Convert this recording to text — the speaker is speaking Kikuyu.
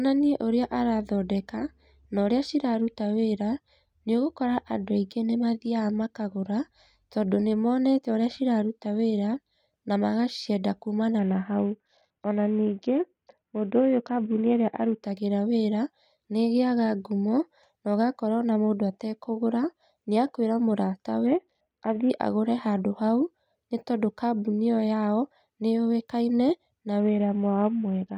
onanie ũrĩa arathondeka na ũrĩa ciraruta wĩra nĩũgũkora andũ aingĩ nĩmathiaga makagũra tondũ nĩmonete ũrĩa ciraruta wĩra na magacienda kumana na hau. Ona ningĩ mũndũ ũyũ kambuni ĩrĩa arutagĩra wĩra nĩ ĩgĩaga ngumo na ũgakora ona mũndũ atekũgũra nĩakũĩra mũratawe athie agũre handũ hau nĩ tondũ kambuni ĩyo yao nĩyũwĩkaine na wĩra wao mwega.